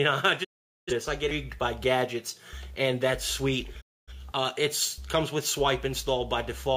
know, I just this. I get intrigued by gadgets, and that's sweet. Uh, it comes with Swype installed by default,